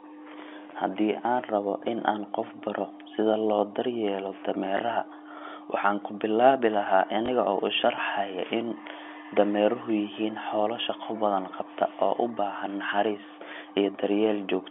Haddii aan rabbo in aan qof baro sida loo daryeelo dameeraha, waxaan ku bilaabi lahaa aniga oo u sharxaya in dameeruhu yihiin xoolo shaqo badan qabta oo u baahan naxariis iyo daryeel joogto